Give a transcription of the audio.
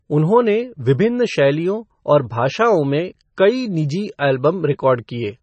उन्होंने विभिन्न शैलियों और भाषाओं में कई निजी एल्बम रिकॉर्ड किए।